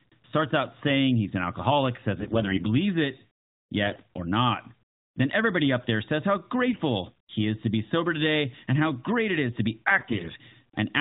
starts out saying he's an alcoholic, says it whether he believes it yet or not. Then everybody up there says how grateful he is to be sober today and how great it is to be active and